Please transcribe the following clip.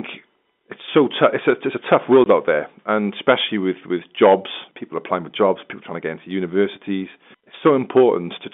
think it's so tough. It's, it's a, tough world out there, and especially with with jobs, people applying for jobs, people trying to get into universities. It's so important to